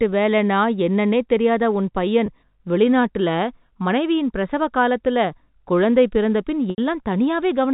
வேலைன்னா என்னன்னே தெரியாத உன் பையன், வெளிநாட்டுல, மனைவியின் பிரசவ காலத்துல, குழந்தை பிறந்தபின் எல்லாம் தனியாவே